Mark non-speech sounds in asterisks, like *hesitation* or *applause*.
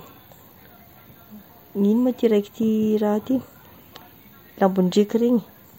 *hesitation* ny inona moa ty raiky ty raha ty labondriaka regny